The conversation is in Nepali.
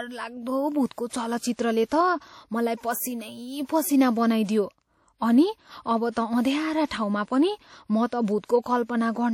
डरलाग्दो भुतको चलचित्रले त मलाई पसिनै पसिना बनाईदियो अनि अब त अँध्यारा ठाउँमा पनि म त भुतको कल्पना गर्न